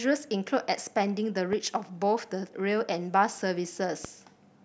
include expanding the reach of both the rail and bus services